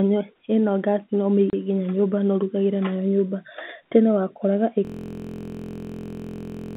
nĩ ĩno ngasi noũmĩige nginya nyũmba na ũrugagĩre nayo nyũmba, tene wakoraga okorwo